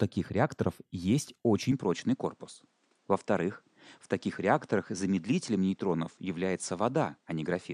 таких реакторов есть очень прочный корпус. Во-вторых, в таких реакторах замедлителем нейтронов является вода, а не графит.